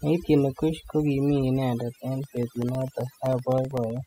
Neityini Kush kokimi inendet eng betunotok ab boiboyet.